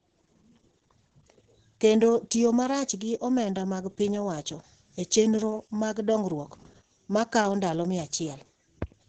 kendo tiyo marach gi omenda mag piny owacho e chenro mag dongruok ma kawo ndalo mia achiel.